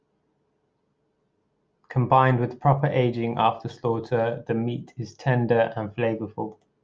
Combined with proper aging after slaughter, the meat is tender and flavorful.